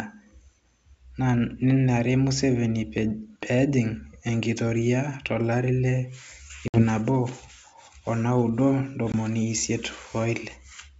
,na neret Museveni pejing enkitoria tolari le ipnabo onaudo ntomoni isiet woile.